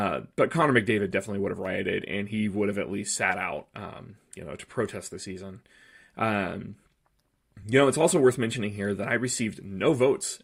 but Connor McDavid definitely would have rioted, and he would have at least sat out, um, you know, to protest the season. Um, you know, it's also worth mentioning here that I received no votes